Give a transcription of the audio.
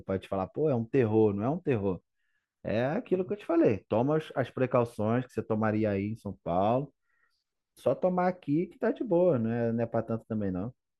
Pode te falar, pô, é um terror, não é um terror. É aquilo que eu te falei. Toma as, as precauções que você tomaria aí em São Paulo. Só tomar aqui que tá de boa, não é, não é pra tanto também, não.